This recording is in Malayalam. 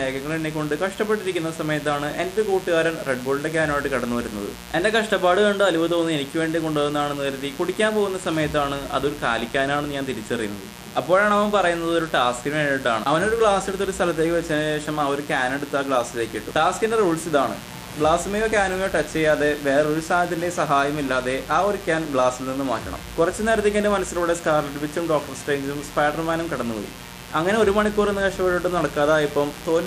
മേഘങ്ങൾ എന്നെ കൊണ്ട് കഷ്ടപ്പെട്ടിരിക്കുന്ന സമയത്താണ് എന്റെ കൂട്ടുകാരൻ റെഡ് ബോളിന്റെ ക്യാനുമായിട്ട് കടന്നു വരുന്നത് എന്റെ കഷ്ടപ്പാട് കണ്ട് അലിവ് തോന്നി എനിക്ക് വേണ്ടി കൊണ്ടുവന്നാണെന്ന് കരുതി കുടിക്കാൻ പോകുന്ന സമയത്താണ് അതൊരു കാലിക്കാനാണെന്ന് ഞാൻ തിരിച്ചറിയുന്നത് അപ്പോഴാണ് അവൻ പറയുന്നത് ഒരു ടാസ്കിന് വേണ്ടിയിട്ടാണ് അവനൊരു ഗ്ലാസ് എടുത്ത് ഒരു സ്ഥലത്തേക്ക് വെച്ചതിന് ശേഷം ആ ഒരു ക്യാൻ എടുത്ത് ആ ഗ്ലാസ്സിലേക്ക് ഇട്ടു ടാസ്കിന്റെ റൂൾസ് ഇതാണ് ഗ്ലാസ്സുമയോ ക്യാനുമയോ ടച്ച് ചെയ്യാതെ വേറൊരു സാധനത്തിന്റെ സഹായമില്ലാതെ ആ ഒരു ക്യാൻ ഗ്ലാസ്സിൽ നിന്ന് മാറ്റണം കുറച്ചു നേരത്തേക്ക് എന്റെ മനസ്സിലൂടെ സ്കാർലറ്റ് ബിച്ചും ഡോക്ടർ സ്ട്രേഞ്ചും സ്പൈഡർമാനും കടന്നുപോയി അങ്ങനെ ഒരു മണിക്കൂർ നിന്ന് കഷ്ടപ്പെട്ടിട്ട് നടക്കാതായപ്പം തോൽവി